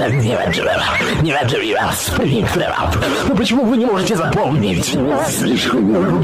не не Но почему вы не можете запомнить? Слишком много